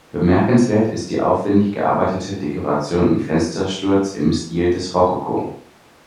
Bemerkenswert ist die aufwändig gearbeitete Dekoration im Fenstersturz im Stil des Rokoko.